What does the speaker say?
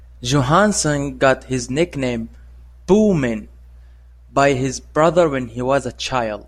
Johansen got his nickname "Bummen" by his brother when he was a child.